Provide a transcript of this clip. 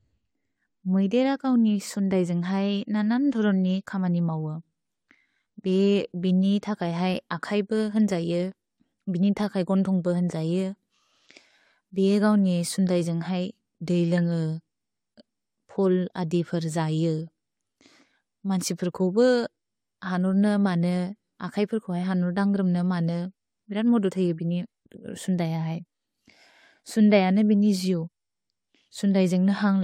म्विदेर कौनि सुन्दै जेन्ग् है ननन् धुरोनि कमनि मौअ। भे बिनि थकै है अखैप हन्त्जैये, बिनि थकै गोन्धोन्ग्प हन्त्जैये। भे कौनि सुन्दै जेन्ग् है देइलन्ग पोल अदिफर् जैये। मन्छिपुर्को ब हनुर्न मन, अखैपुर्को ब हनुर् दन्ग्दुरम्न मन, बेरत् मोदु थैये बिनि सुन्दैय है। सुन्दैय न बिनि जिउ। सुन्दै जेन्ग् न हन्ग्